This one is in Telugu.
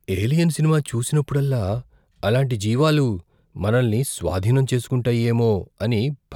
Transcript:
"ఏలియన్" సినిమా చూసినప్పుడల్లా అలాంటి జీవాలు మనల్నిస్వాధీనం చేసుకుంటాయేమో అని